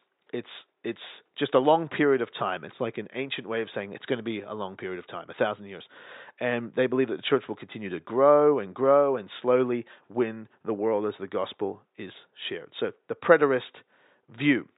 it's it's just a long period of time. It's like an ancient way of saying it's going to be a long period of time, a thousand years. And they believe that the church will continue to grow and grow and slowly win the world as the gospel is shared. So the preterist view.